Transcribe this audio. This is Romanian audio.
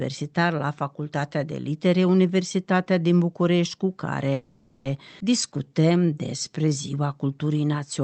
universitar la Facultatea de Litere, Universitatea din București, cu care discutăm despre Ziua Culturii